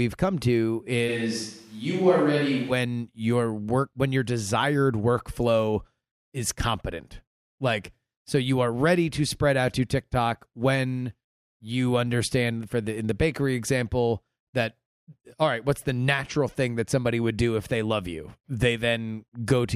we've come to is you are ready when your work when your desired workflow is competent. Like so, you are ready to spread out to TikTok when you understand for the in the bakery example that all right, what's the natural thing that somebody would do if they love you? They then go to